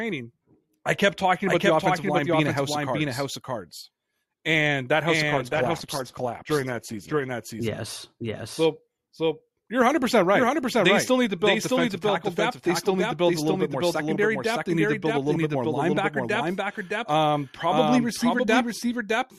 training, I kept talking about the offensive line being a house of cards and that house of cards collapsed during that season. Yes. So you're 100% right. They still need to build defensive tackle depth. They still need to build a little bit more secondary depth. They need to build a little bit more linebacker depth, um, probably receiver depth.